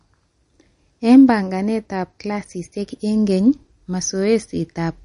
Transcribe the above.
Eng banganetab klasishek eng kenyi ,mazoesitab